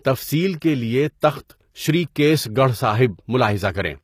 تفصیل کے لیے تخت شری کیسھ گڑھ صاحب ملاحظہ کریں۔